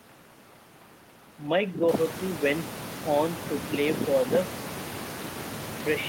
Mike Doherty went on to play for The